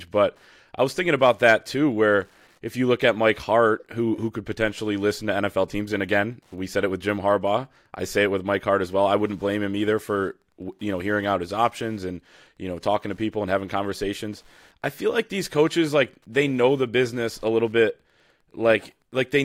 But I was thinking about that too, where if you look at Mike Hart, who who could potentially listen to NFL teams, and again, we said it with Jim Harbaugh. I say it with Mike Hart as well. I wouldn't blame him either for you know hearing out his options and you know talking to people and having conversations. I feel like these coaches like they know the business a little bit, like like they